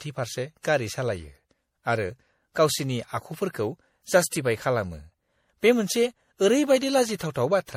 फारसे गारि सालायो आरो गावसिनि आखुफोरखौ जास्टिफाय खालामो, बे मोनसे ओरैबायदि लाजिथावथाव बाथ्रा!